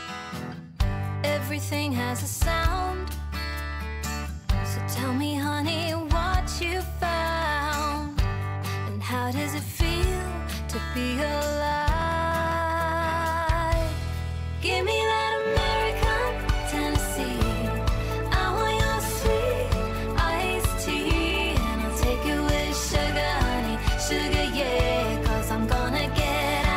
Everything has a sound. So tell me, honey.